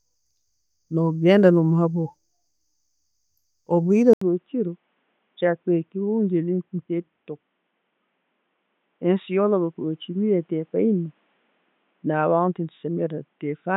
nogenda nomuhabura, obwire bwokiro kyakubaire kirungi Ensi yoona bwekuba echuleire etekaine, nabantu tusemereirwe tutekane.